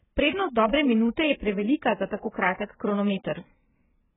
Prednost dobre minute je prevelika za tako kratek kronometer.